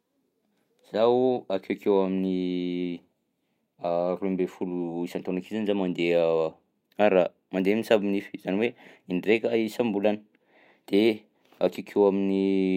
zaho akeokeo amin'ny roy amby folo isan-taona akeo zany zaho mandeha araha, mandeha misabo nify zany hoe indraika isam-bolona de akekeo amin'ny